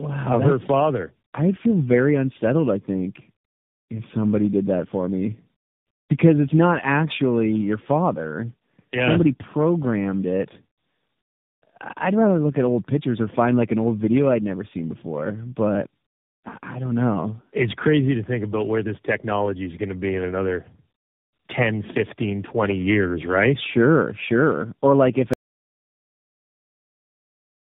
Wow, of her father. I'd feel very unsettled. I think if somebody did that for me, because it's not actually your father. Yeah. Somebody programmed it I'd rather look at old pictures or find like an old video I'd never seen before, but I don't know. It's crazy to think about where this technology is going to be in another 10, 15, 20 years, right? Sure, sure. Or like if